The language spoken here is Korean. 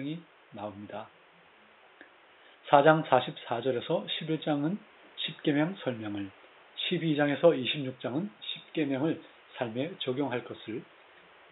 나옵니다. 4장 44절에서 11장은 10계명 설명을, 12장에서 26장은 10계명을 삶에 적용할 것을